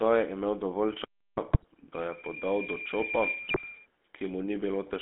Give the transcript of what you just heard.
Ta je imel dovolj časa, da je podal do Čopa, ki mu ni bilo